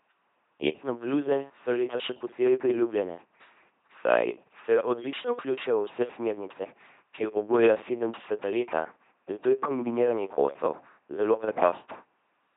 Etno bluze so letos še posebno priljubljene, saj se odlično vključijo v vse smernice, ki obujajo sedemdeseta leta, zato je kombiniranje kosov zelo preprosto.